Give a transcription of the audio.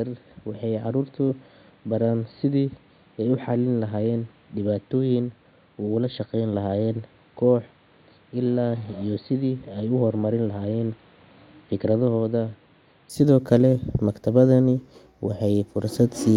waxay carruurta baraan sidii ay u xallin lahaayeen dhibaatooyin, ula shaqayn lahaayeen koox, iyo sidii ay u horumarin lahaayeen fikradahooda. Sidoo kale, maktabadahani waxay fursad